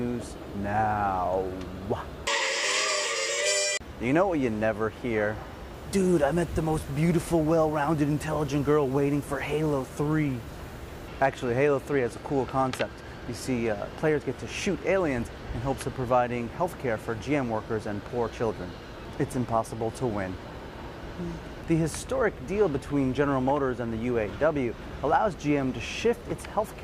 news now. You know what you never hear? Dude, I met the most beautiful, well-rounded, intelligent girl waiting for Halo 3. Actually, Halo 3 has a cool concept. You see, uh, players get to shoot aliens in hopes of providing health care for GM workers and poor children. It's impossible to win. The historic deal between General Motors and the UAW allows GM to shift its healthcare